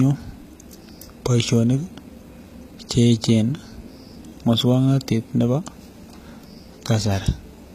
boishonik cheechen muswoknotet bebo kasari